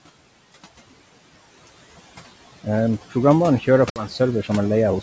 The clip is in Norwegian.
Programvaren kjører server som jeg leier hos